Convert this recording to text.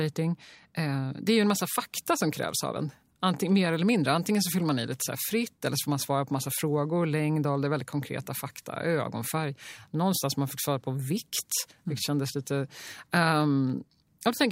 nätdating, eh, det är ju en massa fakta som krävs av en. Antingen, mer eller mindre. Antingen så fyller man i lite så fritt eller så får man svara på massa frågor, längd, ålder, väldigt konkreta fakta, ögonfärg. Någonstans man fick svara på vikt, vilket mm. kändes lite... Um, ehm, och då tänker